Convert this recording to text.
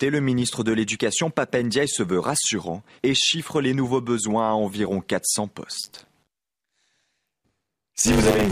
le ministre de l'Éducation, Papendiaï, se veut rassurant et chiffre les nouveaux besoins à environ 400 postes. Si vous avez une